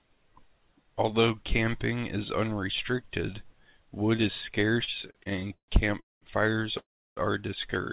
Although camping is unrestricted, wood is scarce and campfires are discouraged.